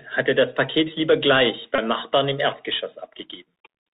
hat er das Paket lieber gleich beim Nachbarn im Erdgeschoss abgegeben.